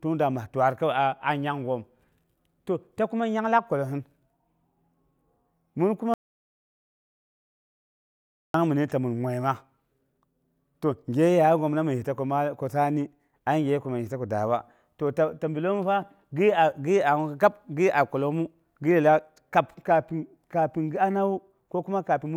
tunda makwar kawai ang nyang ghom. Toh takuma nyang lank kwalosin, min kuma nyang mini ta min mubi ma. Toh, nghe yaya ghom na mi yi ta ko sam, ang ngheko mi yisa to daa awa, toh ta ɓilemu fa, ghi'a kwalomu ghi yi gi anawu ko kuma kapin mi